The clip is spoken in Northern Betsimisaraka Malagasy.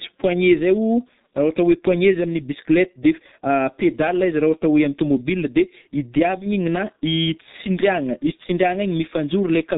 misy poignet zaio rah ôhatra oe poignet izy aminy bisiklete de a pedale izy rah ôhatra oe aminy tomobil a de hidiavignigny na hitsindriagna, izy tsindriagna igny mifanjoro le